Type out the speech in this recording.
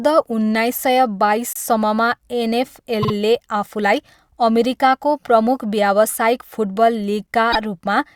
उन्नाइस सय बाइससम्ममा एनएफएलले आफूलाई अमेरिकाको प्रमुख व्यावसायिक फुटबल लिगका रूपमा